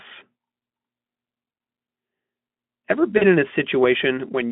Ever been in a situation when